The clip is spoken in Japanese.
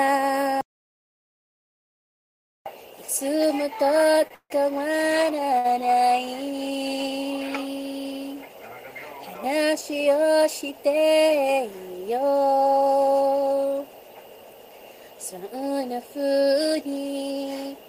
ら住むと変わらない話をしていいよそんな風に